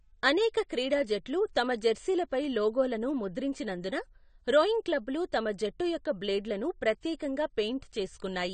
అనేక క్రీడా జట్లు తమ జెర్సీలపై లోగోలను ముద్రించినందున, రోయింగ్ క్లబ్బులు తమ జట్టు యొక్క బ్లేడ్లను ప్రత్యేకంగా పెయింట్ చేసుకున్నాయి.